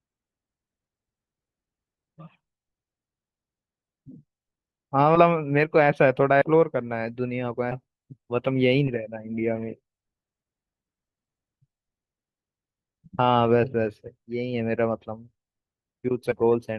हाँ मतलब मेरे को ऐसा है थोड़ा एक्सप्लोर करना है दुनिया को ऐसा मतलब यही रहना इंडिया में हाँ बस बस यही है मेरा मतलब फ्यूचर गोल्स एंड